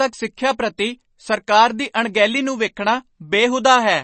ਸਿੱਖਿਆ ਪ੍ਰਤੀ ਸਰਕਾਰ ਦੀ ਅਣਗਹਿਲੀ ਨੂੰ ਵੇਖਣਾ ਬੇਹੂਦਾ ਹੈ।